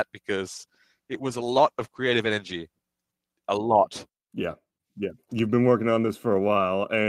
because it was a lot of creative energy, a lot. Yeah, yeah. You've been working on this for a while,